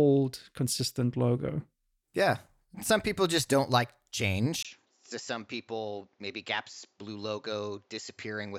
old, consistent logo. Yeah. Some people just don't like change. To some people, maybe Gap's blue logo disappearing